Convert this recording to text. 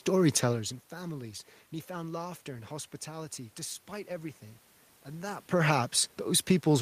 storytellers and families, and he found laughter and hospitality despite everything. And that perhaps, those people's